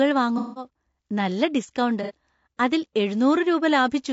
വാങ്ങുമ്പോ നല്ല ഡിസ്‌ക്കൗണ്ട്. അതില്‍ എഴുനൂറു രൂപ ലാഭിച്ചു!